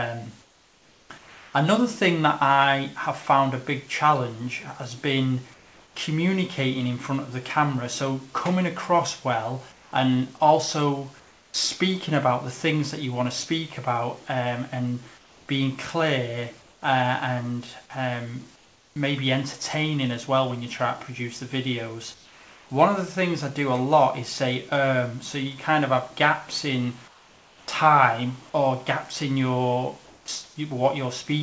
Um, another thing that I have found a big challenge has been communicating in front of the camera, so coming across well and also speaking about the things that you want to speak about um, and being clear uh, and um, maybe entertaining as well when you try to produce the videos. One of the things I do a lot is say um, so you kind of have gaps in time or gaps in your what you're speaking